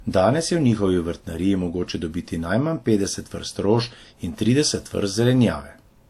Danes je v njihovi vrtnarji mogoče dobiti najmanj petdeset vrst rož in trideset vrst zelenjave.